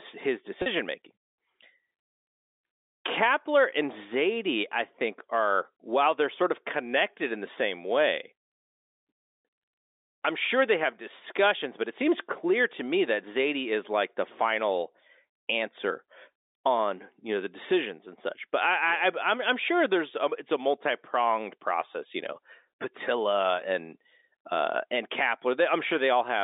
his decision making. Kapler and Zaidi, I think, are while they're sort of connected in the same way. I'm sure they have discussions, but it seems clear to me that Zaidi is like the final answer on you know the decisions and such. But I, I I'm I'm sure there's a, it's a multi pronged process. You know, Putila and uh, and Kapler. They, I'm sure they all have